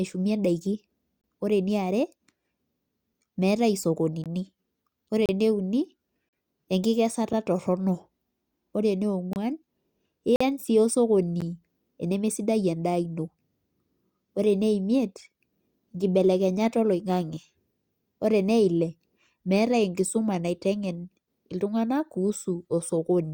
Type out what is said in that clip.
eneshumie daiki. ore eniare, meetae isokonini. ore ene uni enkikesata torono. ore eneinguan.,enemesidai edaa ino. ore ene imiet nkibelekenyat oloingang'e. ore ene Ile, meetae enkisuma naitengen iltunganak kuusu osokoni.